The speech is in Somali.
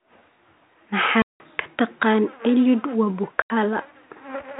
maxaad ka taqaan eliud wabukala